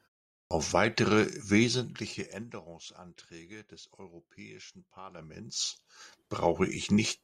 Auf weitere wesentliche Änderungsanträge des Europäischen Parlaments brauche ich nicht